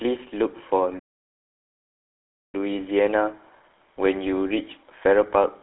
please look for Louisiana when you reach Farrer Park